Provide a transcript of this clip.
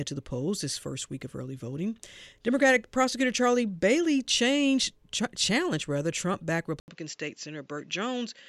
to the polls this first week of early voting. Democratic prosecutor Charlie Bailey changed challenged rather Trump-backed Republican state senator Burt Jones